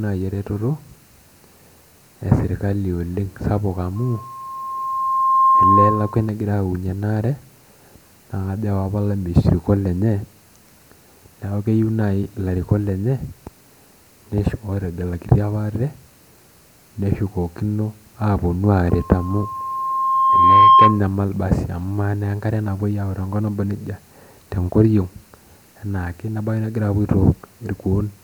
nai ereteto, esirkali oleng sapuk amu, elee elakwa enegirai aokunye enaare, na kajo ewa apa olameyu sirkon lenye, neeku keyieu nai ilarikok lenye, neshu lotegelakitia apa ate, neshukokino aponu aret amu elee kenyamal basi amu amaa naa enkare napoi ayau tenkop naba nejia, tenkoriong' enaake, nebaiki negira apuo aitook irkuon